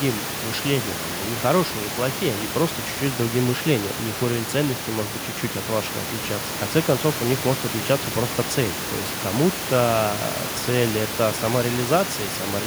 другим мышлением. Они не хорошие, не плохие, они просто чуть-чуть другим мышлением. У них уровень ценности может быть чуть-чуть от вашего отличаться. В конце концов, у них может отличаться просто цель. То есть кому-то цель — это самореализация, и